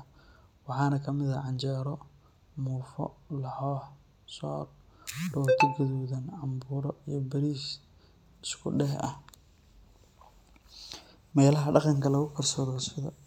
waxaana ka mid ah canjeero, muufo, lahoh, soor, rooti gaduudan, cambuulo, iyo bariis isku-dheh ah. Meelaha dhaqanka lagu karsado sida